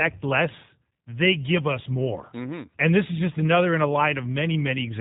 less, they give us more. Mm-hmm. And this is just another in a line of many, many